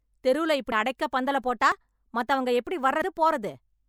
தெருல இப்டி அடைக்க பந்தல போட்டா, மத்தவங்க எப்டி வாரது போறது...